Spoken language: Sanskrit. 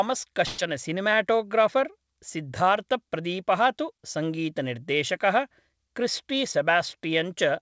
थामस् कश्चन सिनेमाटोग्राफर्, सिद्धार्थप्रदीपः तु सङ्गीतनिर्देशकः, क्रिस्टी सेबास्टियन् च